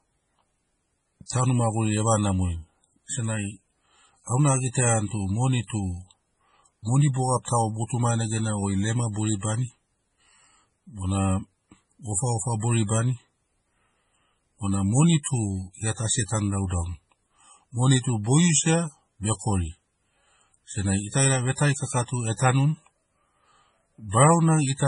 tanu maguriri e vaga namorini senagi auna a gitaiani tu moni tu moni bo gabi tago gutumani neganai goi lema bo ribani bona gofagofa bo ribani bona moni tu gia tu asi e tanu daudauni moni tu bo iusia be kori senagi gita gera vetarikaka tu e tanuni barau na gita